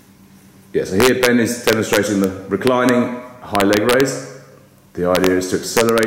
Yeah, so here Ben is demonstrating the reclining high leg raise. The idea is to accelerate